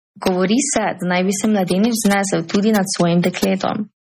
Govori se, da naj bi se mladenič znesel tudi nad svojim dekletom.